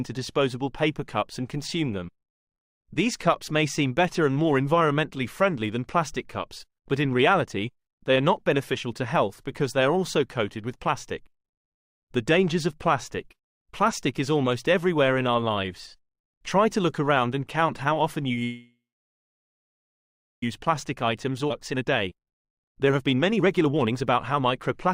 into disposable paper cups and consume them. These cups may seem better and more environmentally friendly than plastic cups, but in reality, they are not beneficial to health because they are also coated with plastic. The dangers of plastic. Plastic is almost everywhere in our lives. Try to look around and count how often you use plastic items or products in a day. There have been many regular warnings about how microplastics